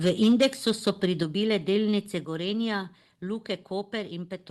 V indeksu so pridobile delnice Gorenja, Luke Koper in